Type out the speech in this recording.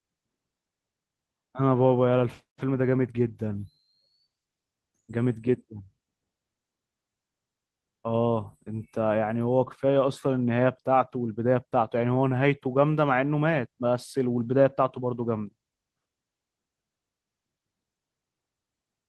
انا بابا يا الفيلم ده جامد جدا جامد جدا اه انت يعني هو كفايه اصلا النهايه بتاعته والبدايه بتاعته يعني هو نهايته جامده مع انه مات بس ال- والبدايه بتاعته برضه جامده